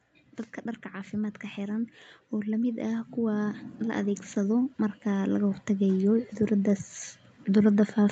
dadka darka cafimadka xiraan oo lmid ah kuwa laadegsado, marka lagahortagayo cudurada sidha cudurad fafaa,